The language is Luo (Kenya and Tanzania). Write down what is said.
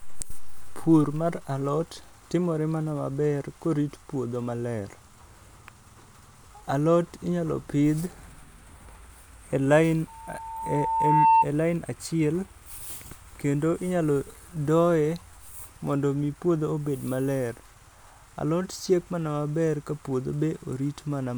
Pur mar alot timore mana maber korit puodho maler. Alot inyalo pidh e alin achiel kendo inyalo doye mondo mi puodho obed maler. Alot chiek maber ka puodho be orit mana